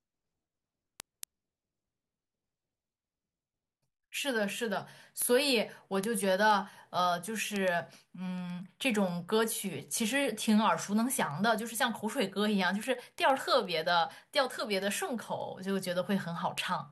是的，是的，所以我就觉得，呃，就是，嗯，这种歌曲其实挺耳熟能详的，就是像口水歌一样，就是调儿特别的，调特别的顺口，我就觉得会很好唱。